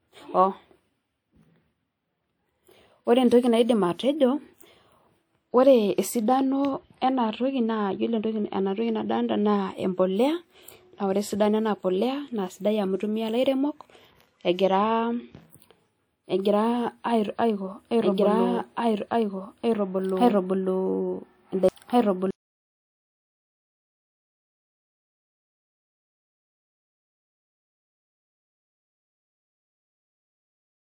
Ore entoki naidim atejo, ore esidano ena toki naa iyiolo enatoki ena toki nadolita naa empolea. Naa ore esidano ena polea naa eitumiya ilairemok egira aitubulu indaiki pause